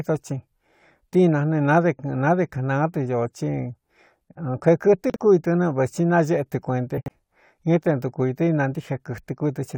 csi tíina ne nade kɨ̄ꞌɨn nade kanaá dɨ ñō thí ān jee kɨtɨ́ kúitɨ ne vē tsi nañéꞌe tɨ kueꞌnté ña é te ntuku ītɨ inantíꞌje kɨ̄tɨ kuitɨ tsi